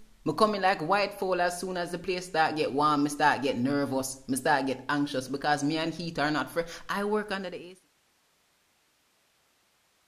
Me coming like white fowl as soon as the place start get warm, me start get nervous, me start get anxious because me and heat are not for. I work under the AC five days a week and plus when me come home I have to turn on the